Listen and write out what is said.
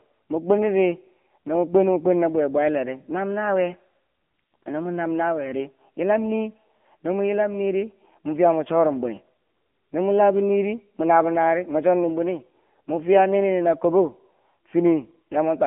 mo kweniri na mo kwen kwen na bweibwayileri nam- nawiye no mo nam nawiyeri yilam nii no mwe yilamriiri mo fiya mwen chorum buni no mwe labouniri mwe nabonawiyeri mwa chornin bwini mwifiya nini nakobo fini ya mwen